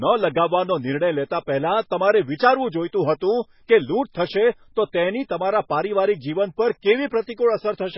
લગાવવાનો નિર્ણય લેતા પહેલા તમારે વિચારવું જોઈતું હતું કે લૂંટ થશે તો તેની તમારા પારિવારિક જીવન પર કેવી પ્રતિકૂળ અસર થશે.